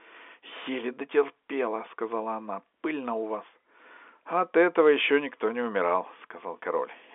«Еле дотерпела», — сказала она, — «пыльно у вас». «От этого еще никто не умирал», — сказал король.